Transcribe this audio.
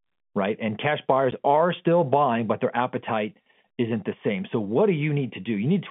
right? And cash buyers are still buying, but their appetite isn't the same. So what do you need to do? You need to